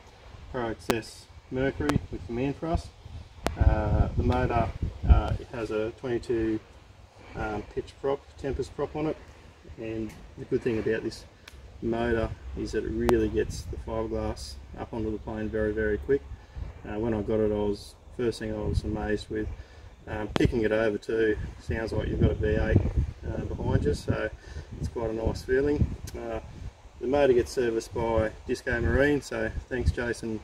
Pro XS Mercury with man thrust. Uh, the motor has a 22 um, pitch prop, Tempest prop on it. And the good thing about this motor is that it really gets the fiberglass up onto the plane very, very quick. Uh, when I got it, I was first thing I was amazed with. Um, kicking it over too, sounds like you've got a V8 uh, behind you, so it's quite a nice feeling. Uh, the motor gets serviced by Disco Marine, so thanks Jason